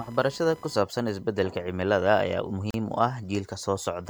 Waxbarashada ku saabsan isbeddelka cimilada ayaa muhiim u ah jiilka soo socda.